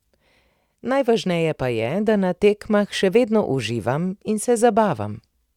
Najvažneje pa je, da na tekmah še vedno uživam in se zabavam.